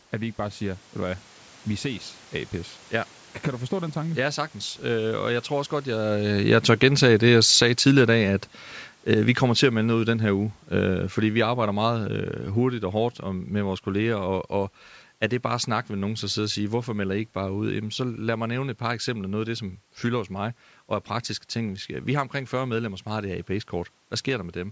at vi ikke bare siger, ved du hvad, vi ses, APS. Ja. Kan, kan du forstå den tanke? Ja, sagtens. Øh, og jeg tror også godt, jeg, jeg tør gentage det, jeg sagde tidligere i dag, at, Øh, vi kommer til at melde noget ud den her uge, øh, fordi vi arbejder meget øh, hurtigt og hårdt og, med vores kolleger, og, og er det bare snak, vil nogen så sidde og sige, hvorfor melder I ikke bare ud? Jamen, så lad mig nævne et par eksempler, noget af det, som fylder hos mig, og er praktiske ting, vi skal. Vi har omkring 40 medlemmer, som har det her APS-kort. Hvad sker der med dem?